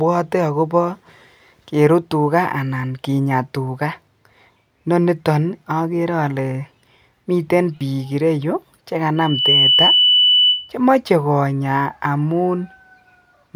obwote akobo kerut tukaa anan kinya tukaa, noniton okere olee miten biik ireyu chekanam teta chemoche konya amun